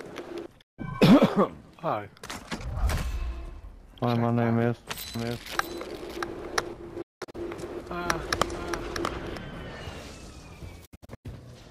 Hi. Hi, my name is. Uh.